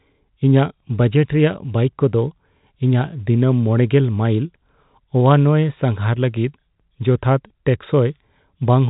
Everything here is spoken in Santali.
ᱤᱧᱟᱹᱜ ᱵᱟᱡᱮᱴ ᱨᱮᱭᱟᱜ ᱵᱟᱭᱤᱠ ᱠᱚᱫᱚ ᱤᱧᱟᱹᱜ ᱫᱤᱱᱟᱹᱢ ᱕᱐ ᱢᱟᱭᱤᱞ ᱳᱣᱟᱱᱳᱭᱮ ᱥᱟᱸᱜᱷᱟᱨ ᱞᱟᱹᱜᱤᱫ ᱡᱚᱛᱷᱟᱛ ᱴᱮᱠᱥᱚᱭ ᱵᱟᱝᱦᱚᱸ